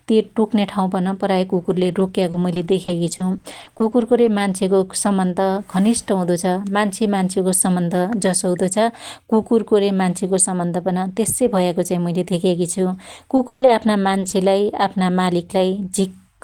त्यो टोक्न्या ठाँउ पन पराय कुकुरले रोक्याको मैले देख्याकी छु । कुकुरको रे मान्छेको सम्बन्ध घनिष्ठ हुदो छ । मान्छे मान्छेको सम्बन्ध जसो हुदो छ कुकुरको रे मान्छेको सम्बन्ध पन त्यसै भयाको चाहि मैले धेक्याकि